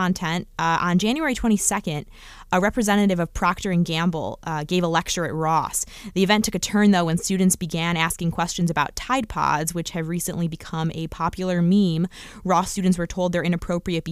content, uh, on January 22nd, a representative of Procter and Gamble uh, gave a lecture at Ross. The event took a turn though when students began asking questions about Tide Pods, which have recently become a popular meme. Ross students were told their inappropriate